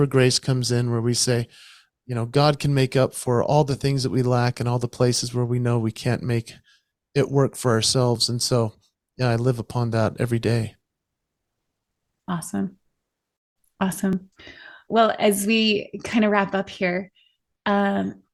where grace comes in, where we say, you know, God can make up for all the things that we lack and all the places where we know we can't make it work for ourselves. And so, yeah, I live upon that every day. Awesome. Awesome. Well, as we kind of wrap up here, um,